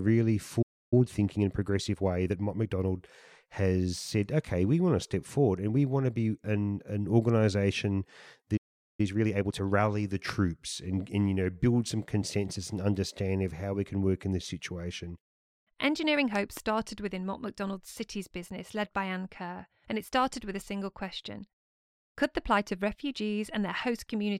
really forward thinking and progressive way that Mott MacDonald has said, okay, we want to step forward and we want to be an, an organization that is really able to rally the troops and, and, you know, build some consensus and understanding of how we can work in this situation. Engineering Hope started within Mott MacDonald's cities business led by Anne Kerr, and it started with a single question Could the plight of refugees and their host communities